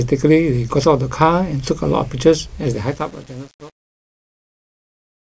enthusiastically they got out of the car and took a lot of pictures as they hiked up a gentle slope towards the top of the hill